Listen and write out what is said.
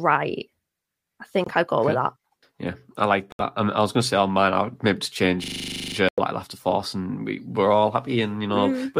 right. I think I go okay. with that. Yeah, I like that. I, mean, I was going to say on mine, I maybe to change uh, like laughter force, and we we're all happy, and you know. Mm. But